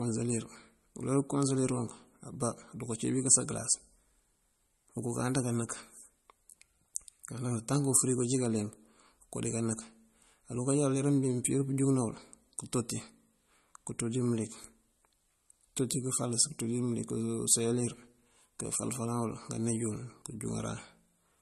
këkogëlir, uler wí mukogëlirunk abá aruka cí wíiţësa ngëlas, bukun kanţa kanëk. Tanka ufurigo cí kaleemp ukoo dika nëk. Uruka já uler bí mëfíir wí kajúŋëna wël këtoti kënţú dí mëlik, këtoti kafalës kënţú dí mëlik useyalir, këfal falan wël kanij wësl kajúŋaran